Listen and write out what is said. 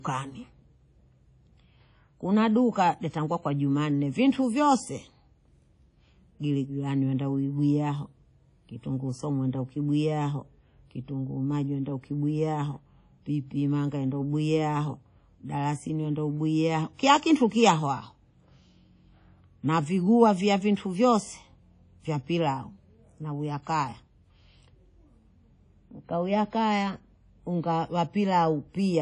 dukani. Kuna duka, netangua kwa jumani, na vintu vyose. Gili gulani, wenda uibuyaho. Kitungu osomu, wenda ukibuyaho. Kitungu umaju, wenda ukibuyaho. Pipi imanga, wenda ubuyaho. Darasini, wenda ubuyaho. Kia kitu kia hua. Na viguwa vya vintu vyose. Vya pilau. Na uyakaya. Uka uyakaya. Unga wapila upia.